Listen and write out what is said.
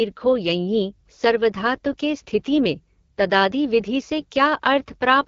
दीर्घो यञि सार्वधातुके स्थिति में तदादिविधि से क्या अर्थ प्राप्त